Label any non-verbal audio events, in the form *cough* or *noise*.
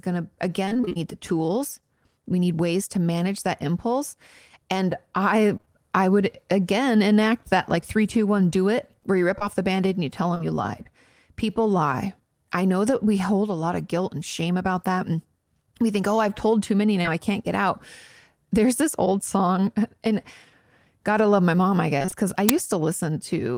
going to, again, we need the tools, we need ways to manage that impulse. And I, I would again enact that like three, two, one, do it, where you rip off the band aid and you tell them you lied. People lie. I know that we hold a lot of guilt and shame about that. And we think, oh, I've told too many now, I can't get out. There's this old song, *laughs* and gotta love my mom, I guess, because I used to listen to